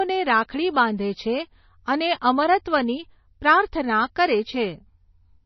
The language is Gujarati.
રાખડી બાંધે છે અને અમરત્વની પ્રાર્થના કરે છે.